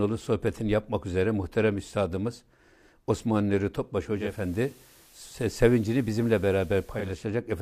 sohbetini yapmak üzere muhterem üstadımız Osman Nuri Topbaş Hoca Efendi sevincini bizimle beraber paylaşacak.